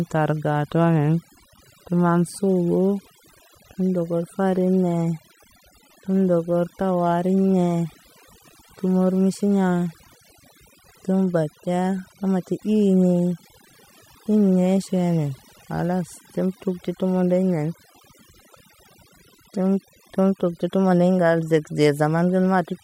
tar ga tuwa hayiŋ. Kəlam su goyo m ndogo farin nɛ m ndogo tawarin nɛ tu mɔr niʃi ɲaa tum baca m ɔti iɲɛ. Iɲɛ ʃɛɲɛ kalas sem tug ɟi dɔ mɔ nda nɛn. Tum tɔ di ma nɛ ŋgal zɛzɛk zaman gə ma tut